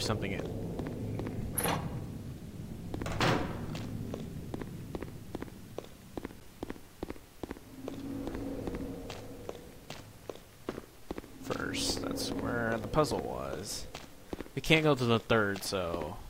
something in That's where the puzzle was. We can't go to the third, so...